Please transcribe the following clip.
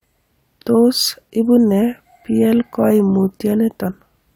Tos ibu nee plkoimutioniton?